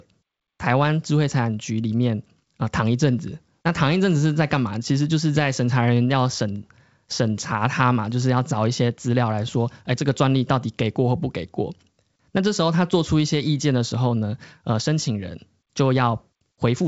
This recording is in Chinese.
台湾智慧财产局里面啊躺一阵子。那躺一阵子是在干嘛？其实就是在审查人员要审审查他嘛，就是要找一些资料来说，哎，这个专利到底给过或不给过。那这时候他做出一些意见的时候呢，呃，申请人。就要回复